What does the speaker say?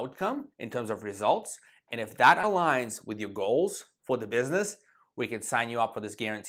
outcome in terms of results. And if that aligns with your goals for the business, we can sign you up for this guarantee